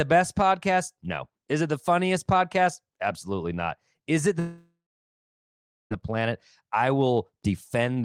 the best podcast? No. Is it the funniest podcast? Absolutely not. Is it the the planet? I will defend